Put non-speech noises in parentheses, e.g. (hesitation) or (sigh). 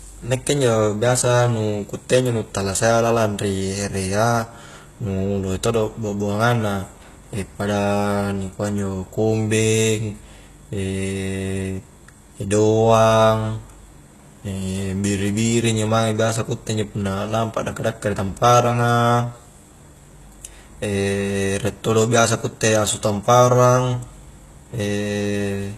Nakke injo biasa nu ku utte a injo nu tallasayya lalang ri erea nu lohe todo' bua'buangang na (hesitation) pada nikua injo kombeng (hesitation) doang (hesitation) biri-biri injo mae biasa ku utte injo punna lampa a dakka-dakka ri tamparang a (hesitation) rie todo biasa ku utte asu tamparang (hesitation)